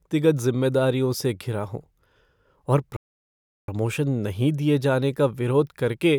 व्यक्तिगत ज़िम्मेदारियों से घिरा हूँ और प्रमोशन नहीं दिए जाने का विरोध करके